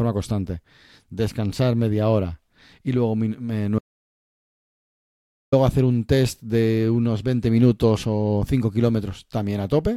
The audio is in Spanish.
forma constante. Descansar media hora y luego 9 Luego hacer un test de unos 20 minutos o 5 kilómetros también a tope.